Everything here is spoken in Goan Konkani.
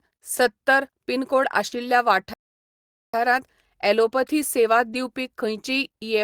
सत्तर पिनकोड आशिल्ल्या वाठारांत, ॲलोपथी सेवा दिवपी खंयचींय